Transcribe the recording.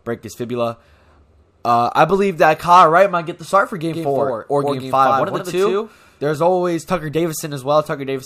break his fibula. Uh, I believe that Kyle Wright might get the start for game four or game five, one of the two. There's always Tucker Davidson as well. Tucker Davidson